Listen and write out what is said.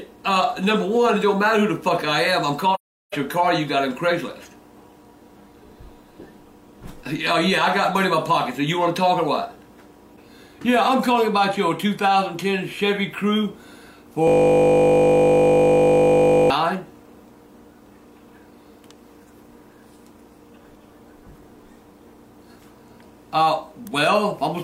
uh, number one, it don't matter who the fuck I am. I'm calling your car you got on Craigslist. Oh yeah, I got money in my pocket. So you want to talk or what? Yeah, I'm calling about your 2010 Chevy Crew nine. Uh, well, if I'm gonna